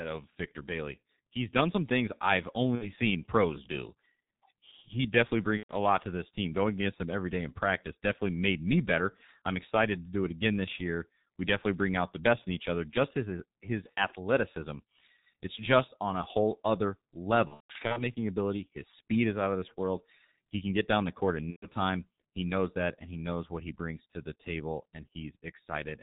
of Victor Bailey, he's done some things I've only seen pros do he definitely brings a lot to this team. Going against him every day in practice definitely made me better. I'm excited to do it again this year. We definitely bring out the best in each other. Just his his athleticism, it's just on a whole other level. His shot making ability, his speed is out of this world. He can get down the court in time. He knows that, and he knows what he brings to the table. And he's excited,